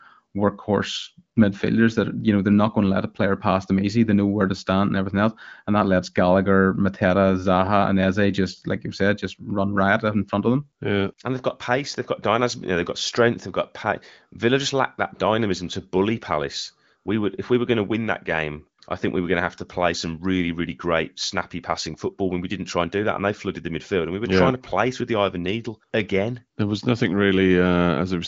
workhorse midfielders that you know they're not going to let a player pass them easy. They know where to stand and everything else, and that lets Gallagher, Mateta, Zaha, and Eze just like you said, just run riot in front of them. Yeah, and they've got pace, they've got dynamism, you know, they've got strength, they've got pace. Villa just lack that dynamism to bully Palace. We would if we were going to win that game I think we were going to have to play some really, really great snappy passing football when we didn't try and do that. And they flooded the midfield and we were yeah. trying to play through the Ivan Needle again. There was nothing really, uh, as we